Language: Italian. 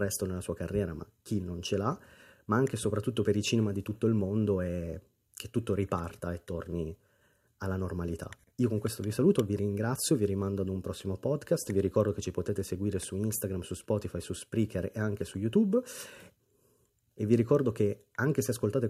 d'arresto nella sua carriera ma chi non ce l'ha ma anche e soprattutto per i cinema di tutto il mondo e che tutto riparta e torni alla normalità. Io con questo vi saluto, vi ringrazio, vi rimando ad un prossimo podcast, vi ricordo che ci potete seguire su Instagram, su Spotify, su Spreaker e anche su YouTube e vi ricordo che anche se ascoltate